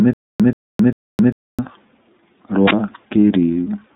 Rũmĩrĩra rwa kĩĩrĩu.